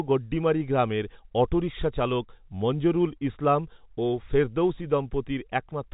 গড্ডিমারী গ্রামের অটোরিকসা চালক মঞ্জরুল ইসলাম ও ফেরদৗসী দম্পতির এক মাত্র